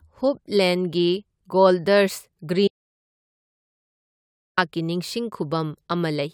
ꯍꯨꯞ ꯂꯦꯟꯒꯤ Golders green ꯃꯍꯥꯛꯀꯤ ꯅꯤꯡꯁꯤꯡ ꯈꯨꯚꯝ ꯑꯃ ꯂꯩ꯫